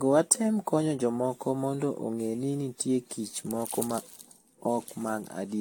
watem konyo jomoko mondo ong'e ni nitie kich moko ma ok mag